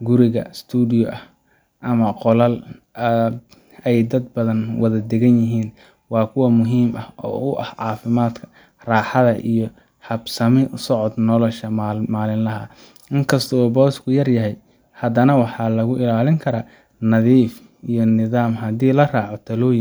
guri studio ah, ama qolal ay dad badan wada deggan yihiin waa kuwo muhiim u ah caafimaadka, raaxada iyo habsami u socodka nolosha maalinlaha ah. Inkastoo boosku yar yahay, haddana waxaa lagu ilaalin karaa nadiif iyo nidaam haddii la raaco talooyin